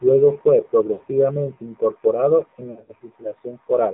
Luego fue progresivamente incorporado en la legislación foral.